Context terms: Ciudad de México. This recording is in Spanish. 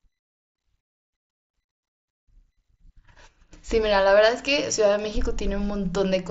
Sí, mira, la verdad es que Ciudad de México tiene un montón de